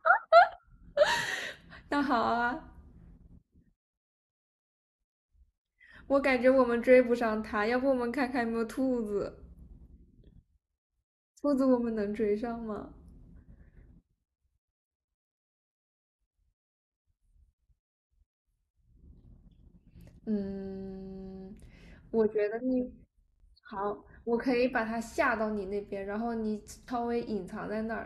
那好啊。我感觉我们追不上它，要不我们看看有没有兔子？兔子我们能追上吗？嗯，我觉得你好，我可以把它吓到你那边，然后你稍微隐藏在那儿，